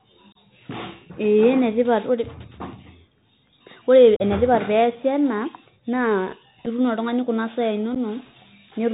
Ee ore enetipat pee eesi ena etum oltung'ani kuna soyai inonok